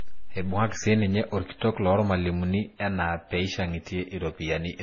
Eibung'aki siininye orkitok loormalimunie enaa peishang'itie iropiyiani